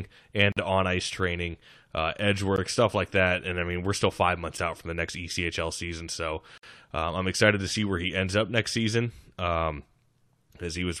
and on ice training uh, edge work stuff like that and i mean we're still five months out from the next echl season so um, i'm excited to see where he ends up next season um, as he was